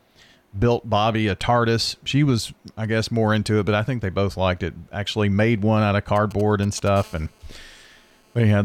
built Bobby a TARDIS. She was, I guess, more into it, but I think they both liked it. Actually, made one out of cardboard and stuff, and they had